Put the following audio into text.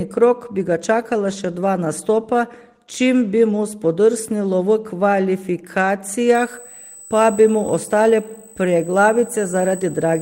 krog, bi ga čakala še dva nastopa, čim bi mu spodrsnilo v kvalifikacijah, pa bi mu ostale preglavice zaradi drage